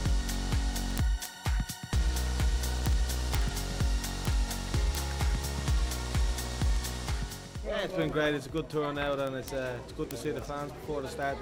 Yeah, it's been great. It's a good turnout, and it's uh, it's good to see the fans before the start